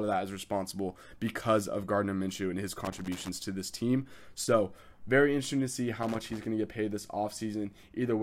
of that is responsible because of Gardner Minshew and his contributions to this team. So very interesting to see how much he's going to get paid this offseason. Either